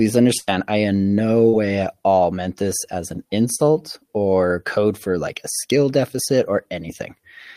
please understand, I in no way at all meant this as an insult or code for like a skill deficit or anything,